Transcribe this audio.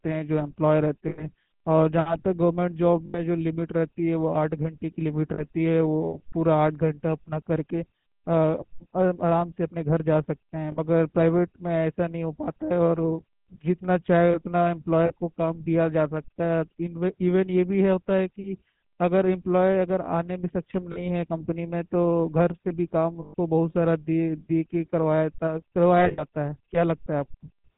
हैं जो एम्प्लॉय रहते हैं और जहाँ तक गवर्नमेंट जॉब में जो लिमिट रहती है वो आठ घंटे की लिमिट रहती है वो पूरा आठ घंटा अपना करके आर- आराम से अपने घर जा सकते हैं मगर प्राइवेट में ऐसा नहीं हो पाता है और वो जितना चाहे उतना एम्प्लॉय को काम दिया जा सकता है इनवे- इवन ये भी है होता है कि अगर एम्प्लॉय अगर आने में सक्षम नहीं है कंपनी में तो घर से भी काम उनको बहुत सारा दे दे के करवाया करवाया जाता है क्या लगता है आपको